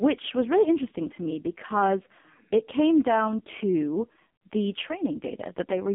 which was really interesting to me because it came down to the training data that they were